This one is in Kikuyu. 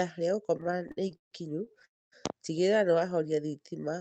rĩa gũkoma nĩ ikinyu tigĩrĩra ni wahorĩa thitima